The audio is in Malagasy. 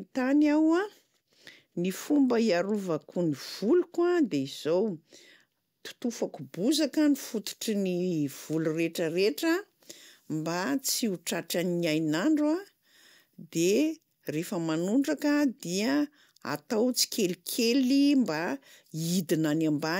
hain-tany aho a, ny fomba hiarovako ny voliko a de izao: totofako bozaka ny fototry ny voly rehetrarehetra mba tsy ho tratran'ny hain'andro a de rehefa manondraka dia atao tsikelikely mba hiidina any ambany